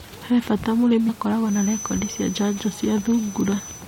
He bata mũrimĩ agakorwo na rekondi cia njanjo cia thungura.